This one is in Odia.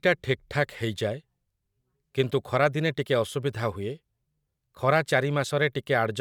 ଟା ଠିକ୍‌ଠାକ୍‌ ହେଇଯାଏ । କିନ୍ତୁ ଖରାଦିନେ ଟିକେ ଅସୁବିଧା ହୁଏ । ଖରା ଚାରି ମାସରେ ଟିକେ